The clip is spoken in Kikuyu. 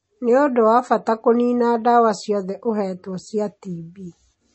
Ni ũndũ wa bata kũnina dawa ciothe ũhetwo cia TB.